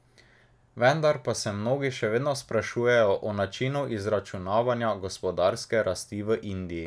Vendar pa se mnogi še vedno sprašujejo o načinu izračunavanja gospodarske rasti v Indiji.